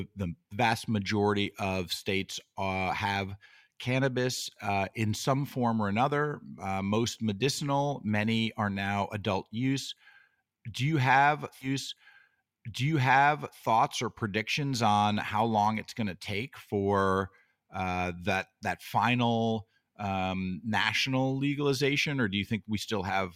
the vast majority of states uh, have cannabis uh, in some form or another, uh, most medicinal, many are now adult use. Do you have thoughts or predictions on how long it's going to take for uh, that that final um, national legalization, or do you think we still have